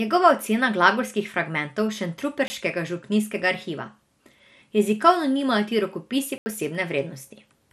Njegova ocena glagolskih fragmentov šentruperškega župnijskega arhiva: 'Jezikovno nimajo ti rokopisi posebne vrednosti.